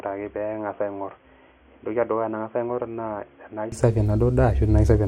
ore nye peeng'asa aing'or entoki e dukuya nang'asa aing'or naa tenaake safi enaduo daa ashu ke safi